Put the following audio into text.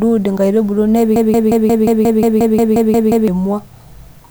ud enkaitubului, nepik emua.